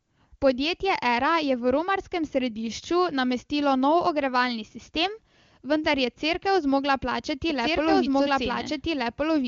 Podjetje Era je v romarskem središču namestilo nov ogrevalni sistem, vendar je Cerkev zmogla plačati le polovico cene.